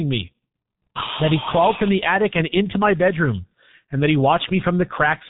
me. that he crawled from the attic and into my bedroom and that he watched me from the cracks